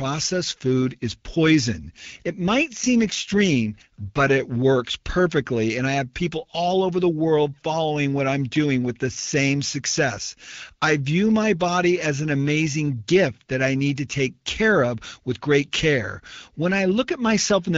processed food is poison. It might seem extreme, but it works perfectly. And I have people all over the world following what I'm doing with the same success. I view my body as an amazing gift that I need to take care of with great care. When I look at myself in the